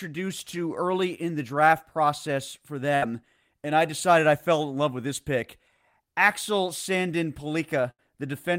introduced to early in the draft process for them, and I decided I fell in love with this pick Axel Sandin Pellikka, the